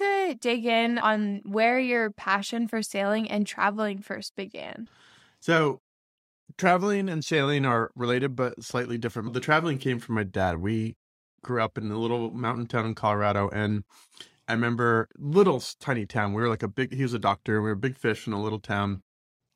to dig in on where your passion for sailing and traveling first began. So traveling and sailing are related but slightly different. The traveling came from my dad. We grew up in a little mountain town in Colorado and I remember little tiny town. We were like a big he was a doctor. We were big fish in a little town.